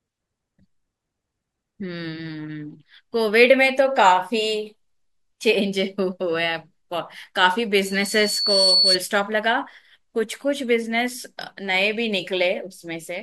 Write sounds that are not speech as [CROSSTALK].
हम्म Covid में तो काफी चेंज [LAUGHS] हुए हैं बहुत- काफी बिजनेसेस को फुल स्टॉप लगा कुछ कुछ बिजनेस नए भी निकले उसमें से